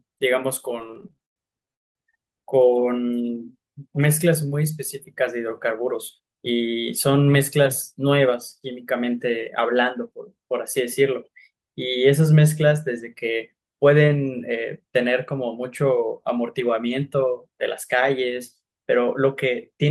digamos, con con mezclas muy específicas de hidrocarburos y son mezclas nuevas químicamente hablando, por, por así decirlo. Y esas mezclas, desde que pueden eh, tener como mucho amortiguamiento de las calles, pero lo que tiene